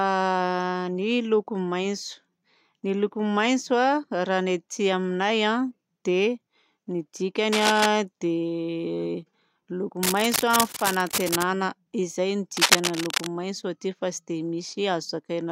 en-USy loko maitso ny loko maitso raha ny aty aminay dia ny dikany dia loko maitso fanantenana. Izay no dikany loko maitso fa tsy dia misy azo zakaina